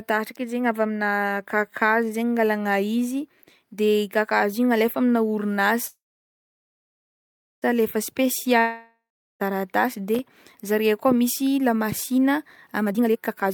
ndraiky edy zegny avy amina kakazo zegny angalagna izy de i kakazi igny alefa amina orinasa le efa spesialy taratasy de zare akao misy lamasina amadihagna le kakazo